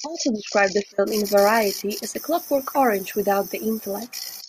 also described the film in "Variety" as "A Clockwork Orange" without the intellect".